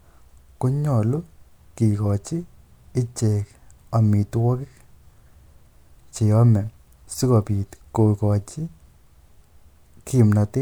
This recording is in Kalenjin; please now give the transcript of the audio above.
konyolu kikochi ichek amitwokik cheyome sikobit kokochi kimnotet